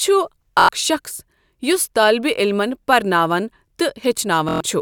چھُ اَکھ شَخٕص یس طالبِہ ععلمَن پرناوَن تہٕ ہیٚچھناوَن چھُ